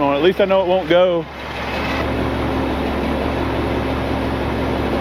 on it. At least I know it won't go